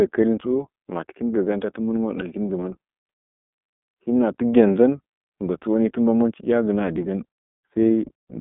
dəkərim tsu, matikin gɨ gau ta timɨn monə dəhəkin gɨmɨn him nahadi gənnʒan mbətsuo ta tɨn monə yaagməə digən